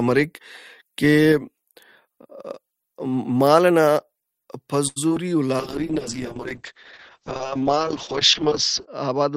مریک کہ ا-ا- مال ئنا پزوری و لاغری نا زی آ مریک۔ مال خوش مس، آبادو